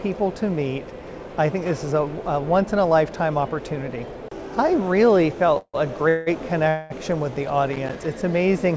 people to meet. I think this is a, a once in a lifetime opportunity. I really felt a great connection with the audience. It's amazing